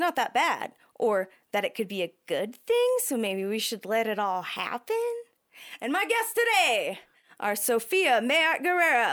not that bad, or that it could be a good thing, so maybe we should let it all happen? And my guest today are Sophia Mayart Guerrero,